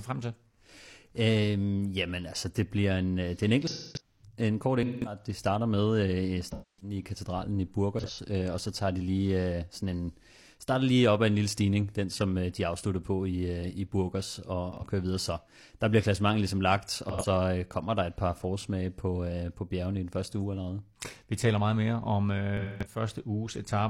frem til? Øh, jamen altså, det bliver en, øh, det er en enkelt start. En kort enkeltstart, det starter med, øh, starter inde i katedralen i Burgos, øh, og så tager de lige øh, sådan en, øh, starter lige op af en lille stigning, den som øh, de afsluttede på i, øh, i Burgers, og, og kører videre så. Der bliver klassementet ligesom lagt, og så øh, kommer der et par forsmage på, på bjergene i den første uge allerede. Vi taler meget mere om øh, den første uges etaper